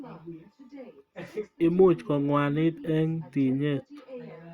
Imuch kongwanit eng tinyet.